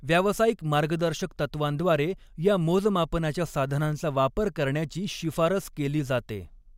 व्यावसायिक मार्गदर्शक तत्त्वांद्वारे या मोजमापनाच्या साधनांचा वापर करण्याची शिफारस केली जाते.